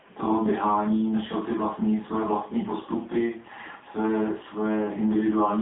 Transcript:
toho běhání, našel si vlastní, svoje vlastní postupy, své, své individuální